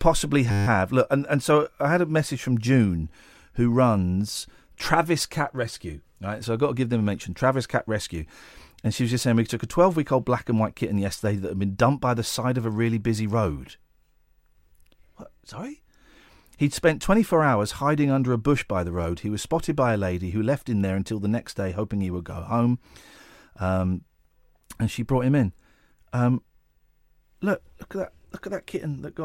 possibly have. Look, and, and so I had a message from June, who runs Travis Cat Rescue. Right, so I've got to give them a mention. Travis Cat Rescue. And she was just saying, we took a 12 week old black and white kitten yesterday that had been dumped by the side of a really busy road. What? Sorry? He'd spent 24 hours hiding under a bush by the road. He was spotted by a lady who left him there until the next day, hoping he would go home. Um, and she brought him in. Um, look, look at that! Look at that kitten that got